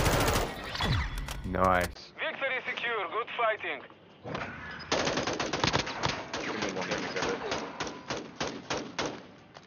Nice. Victory secure. Good fighting.